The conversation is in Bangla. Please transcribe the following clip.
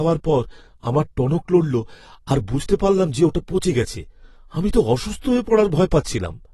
খাওয়ার পর আমার টনক নড়লো আর বুঝতে পারলাম যে ওটা পচে গেছে। আমি তো অসুস্থ হয়ে পড়ার ভয় পাচ্ছিলাম।